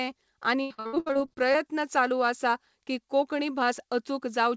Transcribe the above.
आनी हळू हळू प्रयत्न चालू आसा की कोंकणी भास अचूक जावची